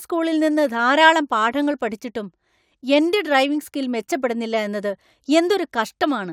സ്‌കൂളിൽ നിന്ന് ധാരാളം പാഠങ്ങൾ പഠിച്ചിട്ടും എന്‍റെ ഡ്രൈവിംഗ് സ്കിൽ മെച്ചപ്പെടുന്നില്ല എന്നത് എന്തൊരു കഷ്ടമാണ്.